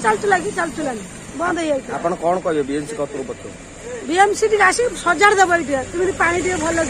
চালুলা কি চালুলানি বন্ধ হয়ে যাই আপনার কোণ কইবে বিএমসি কর্তৃপক্ষ বিএমসি টিকে আসি সজাড় দেব এটি তুমি পানি টিকে ভাল